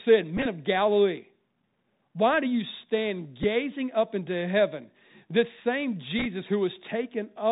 said, Men of Galilee, why do you stand gazing up into heaven? This same Jesus who was taken